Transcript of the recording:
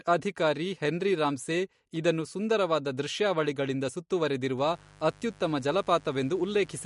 ಅಧಿಕಾರಿ Henry Ramsay ಇದನ್ನು ಸುಂದರವಾದ ದೃಶ್ಯಾವಳಿಗಳಿಂದ ಸುತ್ತುವರೆದಿರುವ ಅತ್ಯುತ್ತಮ ಜಲಪಾತವೆಂದು